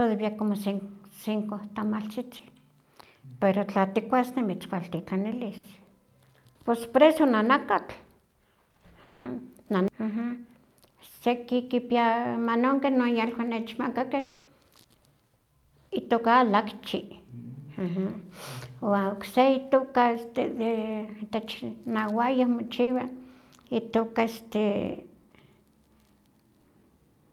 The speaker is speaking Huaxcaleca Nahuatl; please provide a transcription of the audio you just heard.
todavía como cinco tamaltzitzi, pero tla tikuas nimitzwaltitlanilis, pues por eso nanakatl, na- seki kipiah manon keh yalwa nechmakakeh itoka lakchi, wan okse itoka itech n awayoh mochiwa itoka este